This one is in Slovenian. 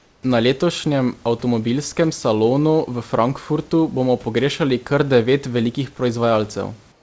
Na letošnjem avtomobilskem salonu v Frankfurtu bomo pogrešali kar devet velikih proizvajalcev.